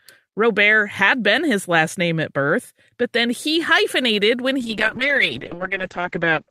Robert had been his last name at birth, but then he hyphenated when he got married. And we're going to talk about